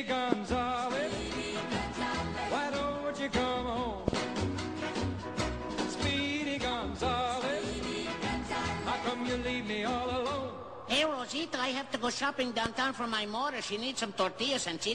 Gonzales you come home? Speedy Speedy Gonzales. How come you leave me all alone? Hey, Rosita, I have to go shopping downtown for my mother. She needs some tortillas and chili